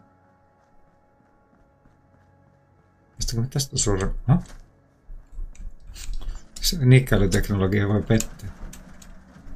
Mistä me tästä suoraan? Huh? Se nikkailuteknologia voi pettää.